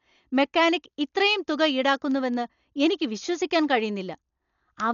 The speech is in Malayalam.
മെക്കാനിക്ക് ഇത്രയും തുക ഈടാക്കുന്നുവെന്ന് എനിക്ക് വിശ്വസിക്കാൻ കഴിയുന്നില്ല!